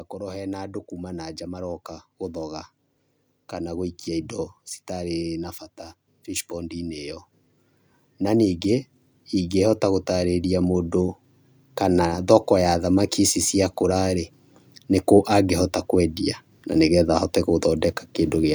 hena andũ kuma na nja maroka gũthoga kana gũikĩa indo itarĩ na bata fish pond ĩyo. Nanĩngĩ ingĩhoĩta gũtarĩria ũndũ kana thoko ya thamakĩ ici cia kũra rĩ nĩkũ angĩhota kwendia na nĩgetha ahote gũthondeka kĩndũ